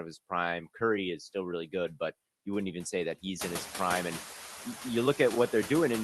of his prime, Curry is still really good, but you wouldn't even say that he's in his prime. And you look at what they're doing, and